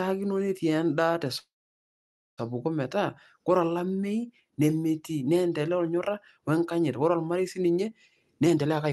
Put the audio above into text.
ishaakino netii endaa te sapuko metaa kore olameyu nemetii niemdelea ornyora we nkanyit, ore ormarei sininye niendelea aiko